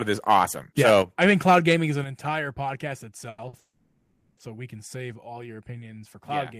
it is awesome. Yeah. So I think cloud gaming is an entire podcast itself. So we can save all your opinions for cloud Yeah.